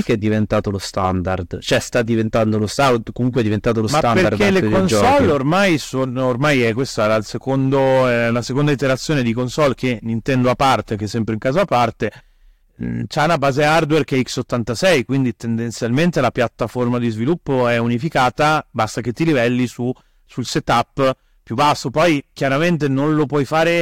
che è diventato lo standard, cioè sta diventando lo standard, comunque è diventato lo Ma standard. perché le console ormai sono, ormai è questa la, secondo, eh, la, seconda iterazione di console che Nintendo a parte, che sempre in caso a parte, mh, mm, c'ha una base hardware che è x86, quindi tendenzialmente la piattaforma di sviluppo è unificata, basta che ti livelli su, sul setup più basso. Poi chiaramente non lo puoi fare